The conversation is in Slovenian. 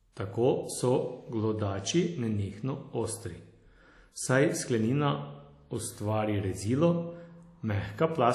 Tako so glodači nenehno ostri, saj sklenina ustvari rezilo, mehka plast